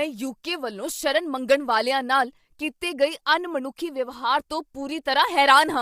ਮੈਂ ਯੂਕੇ ਵੱਲੋਂ ਸ਼ਰਨ ਮੰਗਣ ਵਾਲਿਆਂ ਨਾਲ ਕੀਤੇ ਗਏ ਅਣਮਨੁੱਖੀ ਵਿਵਹਾਰ ਤੋਂ ਪੂਰੀ ਤਰ੍ਹਾਂ ਹੈਰਾਨ ਹਾਂ।